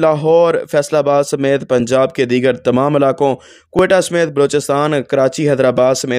लाहौर फैसलाबाद समेत पंजाब के दीगर तमाम इलाकों कोयटा समेत बलोचिस्तान कराची हैदराबाद समेत